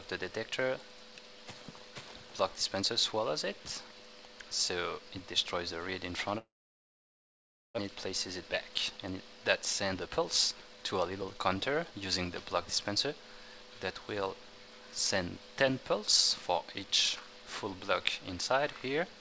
of the detector, block dispenser swallows it, so it destroys the reed in front it places it back and it, that sends a pulse to a little counter using the block dispenser that will send 10 pulses for each full block inside here